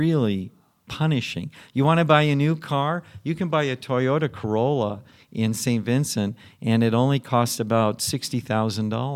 really punishing. You want to buy a new car? You can buy a Toyota Corolla in St. Vincent, and it only costs about sixty thousand